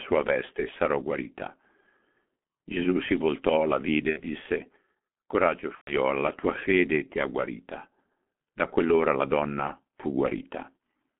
sua veste sarò guarita. Gesù si voltò, la vide disse, Coraggio figliuola, la tua fede ti ha guarita. Da quell'ora la donna fu guarita.